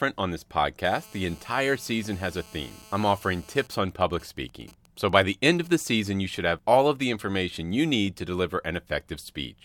on this podcast. The entire season has a theme. I'm offering tips on public speaking. So, by the end of the season, you should have all of the information you need to deliver an effective speech,